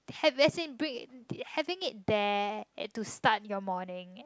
have as in bring it having it there and to start your morning